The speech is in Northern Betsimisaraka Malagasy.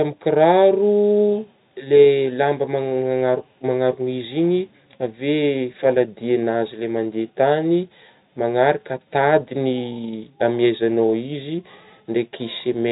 amin'gny kiraro lay lamba mananaro-magnarogn'izy igny avy eo faladihinazy ilay mandeha tany manaraka tadidigny amehezagnao izy ndraiky semeila